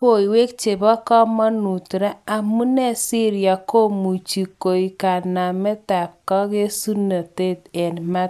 Lokoiwek chebo komonut ra: Amune Syria komuche koik kanamet ak kokesunet eng